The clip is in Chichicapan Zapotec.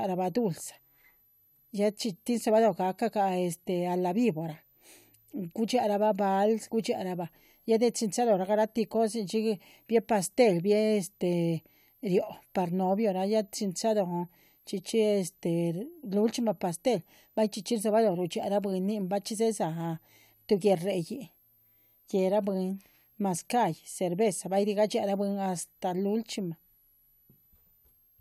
rabah dulza ya tin dzóhobaloho gahca gah este a la víbora, gudxiá rah bah vals, gudxia rah bah ya de chin chalóho garaih. cosinchxí bieh pastel bieh este, rióh par novio rah ya chin chalóhon chxí chxí este lulchximah pastel bay chxí chxí rdzobalóho rudxia rah bwínin bachxí dzéhe dzáha. tuh guérreyihn guéhera bwín mazcáhyi cerveza bay rigadxíah rabah bwín astáh lulchxímah